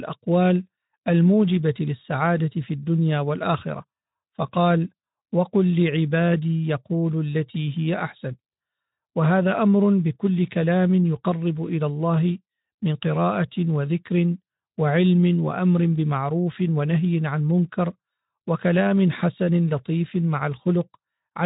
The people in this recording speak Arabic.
والاقوال الموجبه للسعاده في الدنيا والاخره فقال وقل لعبادي يقول التي هي احسن وهذا امر بكل كلام يقرب الى الله من قراءه وذكر وعلم وامر بمعروف ونهي عن منكر وكلام حسن لطيف مع الخلق على